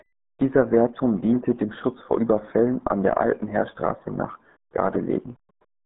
Dieser Wehrturm diente dem Schutz vor Überfällen an der alten Heerstraße nach Gardelegen.